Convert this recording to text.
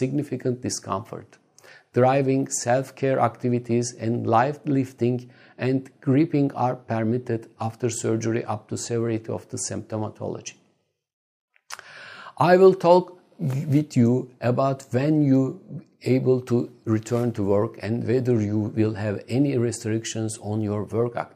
significant discomfort. Driving, self-care activities and light lifting and gripping are permitted after surgery up to severity of the symptomatology. I will talk with you about when you able to return to work and whether you will have any restrictions on your work